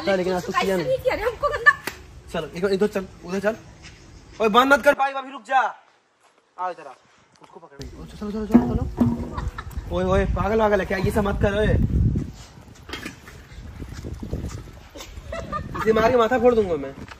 करता लेकिन आज कुछ किया नहीं चलो इधर चल उधर चल और बंद मत कर भाई अभी रुक जा आओ इधर आप उसको पकड़ चलो चलो चलो चलो ओए ओए पागल वागल है क्या ये सब मत कर इसे मार के माथा फोड़ दूंगा मैं